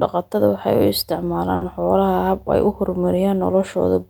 Xoolo-dhaqatada waxay u isticmaalaan xoolaha hab ay ku horumariyaan noloshooda